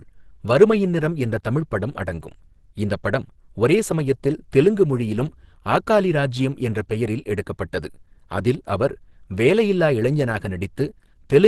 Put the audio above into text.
வறுமையின் நிறம் என்ற தமிழ் படம் அடங்கும், இந்தப் படம் ஒரே சமயத்தில் தெலுங்கு மொழியிலும் ஆகாலி ராஜ்யம் என்ற பெயரில் எடுக்கப்பட்டது, அதில் அவர் வேலையில்லா இளைஞனாக நடித்து